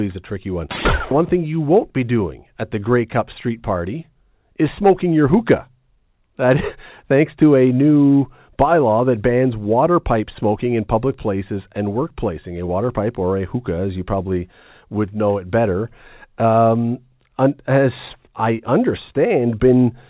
a tricky one. one thing you won't be doing at the Grey Cup street party is smoking your hookah. That thanks to a new bylaw that bans water pipe smoking in public places and workplacing. A water pipe or a hookah, as you probably would know it better, um, un- has I understand, been